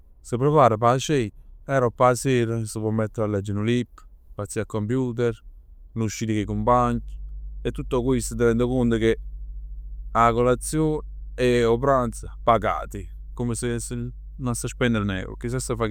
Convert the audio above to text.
Si prepara p' 'a cena e aropp 'a sera s' pò mettere a leggere nu libro, pazzea a computer, n'uscita cu 'e cumpagn. E tutto questo tenendo conto che 'a colazione e 'o pranzo pagati, come se se nun avess spendere n'euro. Pecchè se avess fa